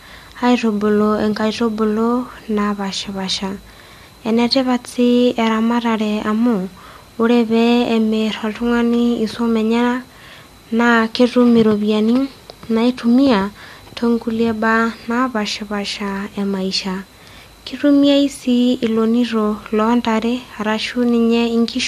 aitubulu nkaitubulu napashipasha enetipita sii eramatare amu ore pemir oltunga'ani esuam enyana naa ketum iropiani naitumia tonkulie mbaa napishapasha emaisha kitumiai sii elonito loo ntare arashu ninye nkishu